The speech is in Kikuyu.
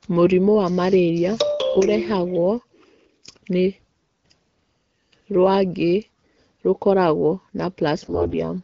Mũrimũ wa malaria ũrehagwo nĩ rwagĩ rũkoragwo na plasmodium.